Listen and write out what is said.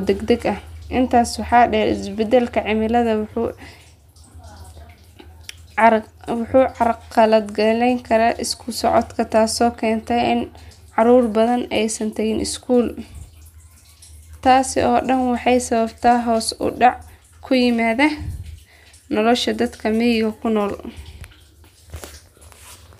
degdeg ah. Intaas waxaa dheer isbedbedelka cimilada wuxuu carqaladeeyaa isku socodka taasoo keenta in carruur badan aysan tagin iskuul. Taasi oo dhan waxay sababtaa hoos u dhac ku yimaada nolosha dadka miyiga ku nool.